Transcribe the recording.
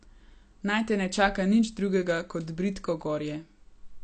Naj te ne čaka nič drugega kot bridko gorje!